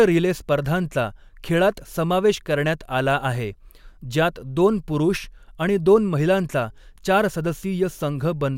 Relay स्पर्धांचा खेळात समावेश करण्यात आला आहे, ज्यात दोन पुरुष आणि दोन महिलांचा चार सदस्यीय संघ बनतो.